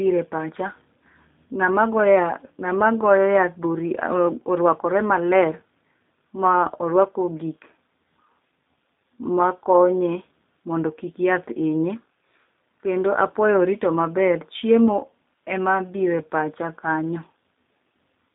e pacha. Ng'ama goya ng'ama goyo yath be orwakore maler ma orwako gik ma konye mondo kik yath inye. Kendo apoyo orito maber, chiemo emabiro e pacha kanyo